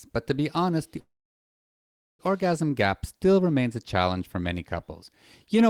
But to be honest, the orgasm gap still remains a challenge for many couples. You know